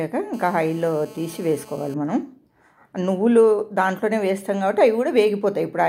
ఇంకా ఆయిల్లో తీసి వేసుకోవాలి మనం నువ్వులు దాంట్లోనే వేస్తాం కాబట్టి అవి కూడా వేగిపోతాయి ఇప్పుడు